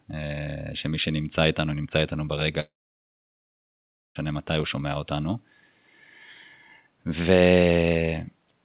אה, שמי שנמצא איתנו, נמצא איתנו ברגע משנה מתי הוא שומע אותנו. ו...